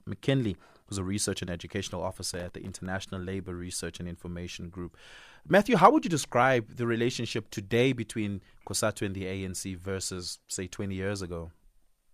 McKinley, who's a research and educational officer at the International Labor Research and Information Group. Matthew, how would you describe the relationship today between COSATU and the ANC versus, say, 20 years ago?